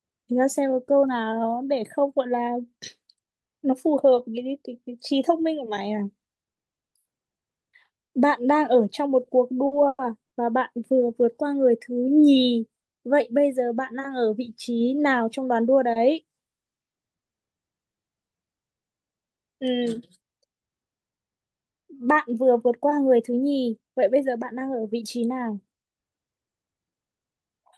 để tao xem một câu nào đó để không gọi là nó phù hợp với cái, cái, cái trí thông minh của mày à bạn đang ở trong một cuộc đua và bạn vừa vượt qua người thứ nhì vậy bây giờ bạn đang ở vị trí nào trong đoàn đua đấy ừ. bạn vừa vượt qua người thứ nhì vậy bây giờ bạn đang ở vị trí nào